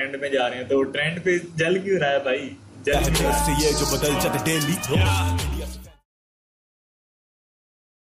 trend में जा रहे हैं तो ट्रेंड पे जल क्यों रहा है भाई से ये जो बदल जाते डेली इंडिया से फैंस करे प्यार उनके लिए रिस्पेक्ट फैंस हो तो